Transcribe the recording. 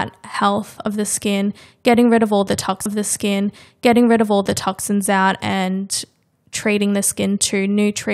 health of the skin, getting rid of all the toxins out, and treating the skin to nutrient